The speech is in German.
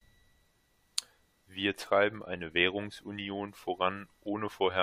Wir treiben eine Währungsunion voran, ohne vorher